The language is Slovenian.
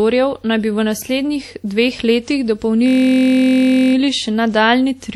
koridorjev naj bi v naslednjih dveh letih dopolnili še nadaljnji